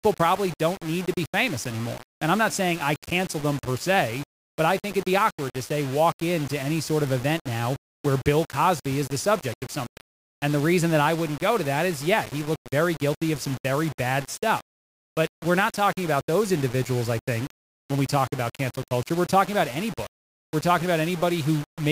probably don't need to be famous anymore. And I'm not saying I cancel them per se, but I think it'd be awkward to say walk into any sort of event now where Bill Cosby is the subject of something. And the reason that I wouldn't go to that is, yeah, he looked very guilty of some very bad stuff. But we're not talking about those individuals, I think, when we talk about cancel culture. We're talking about anybody. We're talking about anybody who maybe